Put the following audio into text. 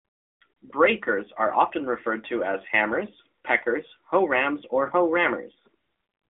Breakers are often referred to as "hammers", "peckers", "hoe rams" or "hoe rammers.